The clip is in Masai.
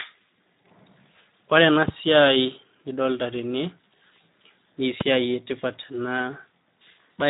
Wore ena siai nidolta tene, naa esiai etipat ena, embae